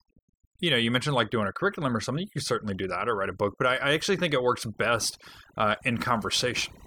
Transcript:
you know, you mentioned like doing a curriculum or something. You could certainly do that or write a book, but I, I actually think it works best uh, in conversation,